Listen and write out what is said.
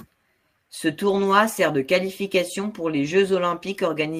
Ce tournoi sert de qualification pour les Jeux olympiques organisés